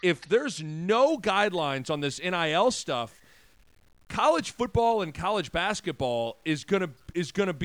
If there's no guidelines on this NIL stuff, college football and college basketball is gonna is gonna